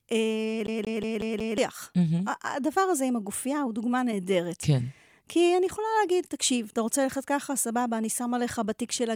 אה, להכריח. Mm-hmm. הדבר הזה עם הגופייה הוא דוגמה נהדרת. כן. כי אני יכולה להגיד, תקשיב, אתה רוצה ללכת ככה, סבבה, אני שמה לך בתיק של